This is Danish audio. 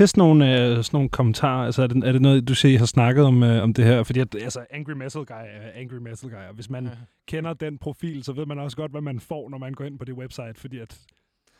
sådan nogle, øh, sådan nogle kommentarer? Altså, er, det, er det noget, du siger, I har snakket om, øh, om det her? Fordi at, altså, Angry Metal Guy er Angry Metal Guy, og hvis man ja. kender den profil, så ved man også godt, hvad man får, når man går ind på det website, fordi at